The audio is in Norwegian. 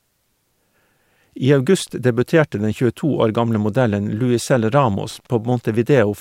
I august debuterte den 22 år gamle modellen Luisel Ramos på Montevideo